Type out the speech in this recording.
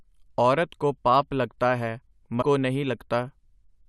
ਔਰਤ ਕੋ ਪਾਪ ਲਗਤਾ ਹੈ ? ਮਰਦ ਕੋ ਨਹੀਂ ਲਗਤਾ ?”.